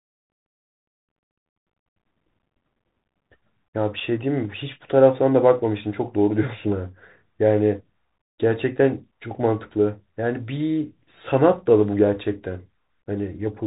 Ya bir şey diyeyim mi? Hiç bu taraftan da bakmamıştım. Çok doğru diyorsun ha. Yani gerçekten çok mantıklı. Yani bir sanat dalı bu gerçekten. Hani